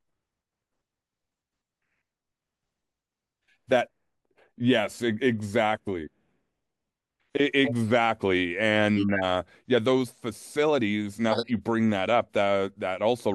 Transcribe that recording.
That, yes, e- exactly. E- Exactly. And uh, yeah, those facilities, now that you bring that up, that that also